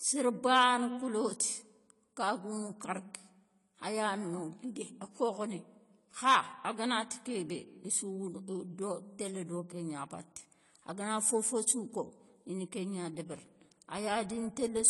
sér bané koloti kagoumou kargui, ayani no guidé, khokhoné, kha aganati kébé issou woune do télé do kéngna baté agana fofossou ko ina kégna débérini aya dintélé